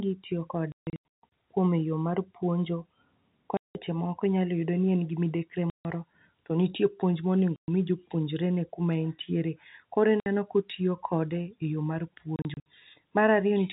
tiyo kode kuom eyo mar puonjo. Ko seche moko inyalo yudo ni en gi midekre moro, to nitie puonj monego omi jopuonjrene kuma entiere. Korineno kotiyo kode e yo mar puonjo. Marariyo nitie